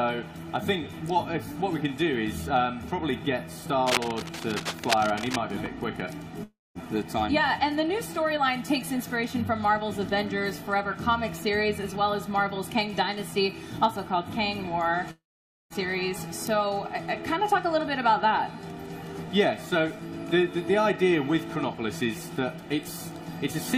So I think what if, what we can do is um, probably get Star Lord to fly around. He might be a bit quicker the time. Yeah, and the new storyline takes inspiration from Marvel's Avengers Forever comic series as well as Marvel's Kang Dynasty, also called Kang War series. So, uh, uh, kind of talk a little bit about that. Yeah. So, the, the, the idea with Chronopolis is that it's it's a city